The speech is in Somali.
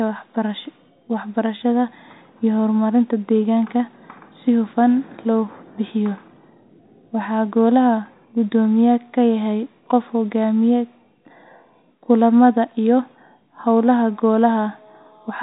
waxbarashada, iyo horumarinta deegaanka si hufan loo bixiyo. Waxaa golaha guddoomiye ka yahay qof hogaamiya kulamada iyo hawlaha golaha, waxaana